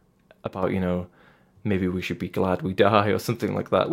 about you know maybe we should be glad we die or something like that, which